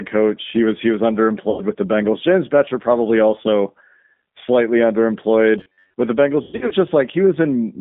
coach. He was he was underemployed with the Bengals. James Bettcher probably also slightly underemployed with the Bengals, but he was just like he was in